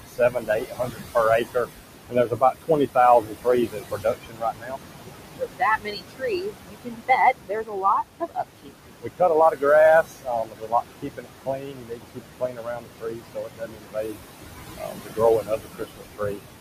seven to 800 per acre and there's about 20,000 trees in production right now. With that many trees, you can bet there's a lot of upkeep. We cut a lot of grass. Um, there's a lot to keeping it clean. You need to keep it clean around the trees so it doesn't invade um, the growing of the Christmas tree.